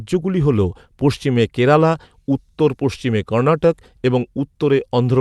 রাজ্যগুলি হল পশ্চিমে কেরালা, উত্তর পশ্চিমে কর্ণাটক এবং উত্তরে অন্ধ্র